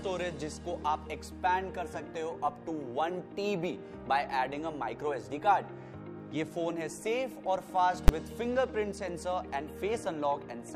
storage जिसको आप expand कर सकते हो up to 1 TB by adding a micro SD card ये फोन है सेफ और fast with fingerprint sensor and face unlock and